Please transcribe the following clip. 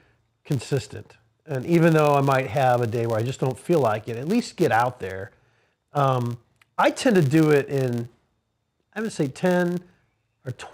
consistent, and even though I might have a day where I just don't feel like it, at least get out there. Um, I tend to do it in, I would say, ten or